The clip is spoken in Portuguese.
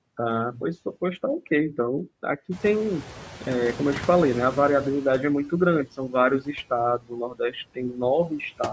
Tá, pois, pois tá ok. Então, aqui tem, é, como eu te falei, né? A variabilidade é muito grande, são vários estados. O Nordeste tem nove estados